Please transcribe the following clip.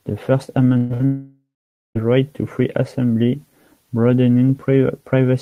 The First Amendment the right to free assembly, broadening privacy